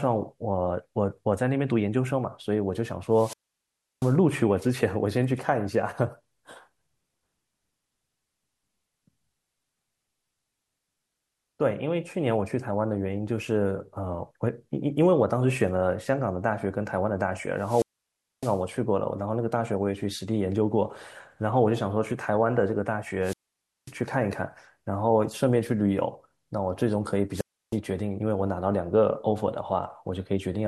上我我我在那边读研究生嘛，所以我就想说，录取我之前，我先去看一下。对，因为去年我去台湾的原因就是，呃，我因因因为我当时选了香港的大学跟台湾的大学，我去过了，然后那个大学我也去实地研究过，然后我就想说去台湾的这个大学去看一看，然后顺便去旅游，那我最终可以比决定，因为我拿到两个 offer 的话，我就可以决定要